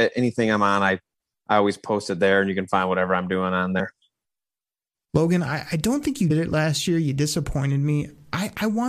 anything I'm on, I, I always post it there and you can find whatever I'm doing on there. Logan, I, I don't think you did it last year. You disappointed me. I, I want